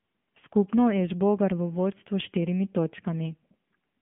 Skupno je Žbogar v vodstvu s štirimi točkami.